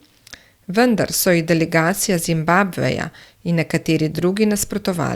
vendar so ji delegacija Zimbabveja in nekateri drugi nasprotovali.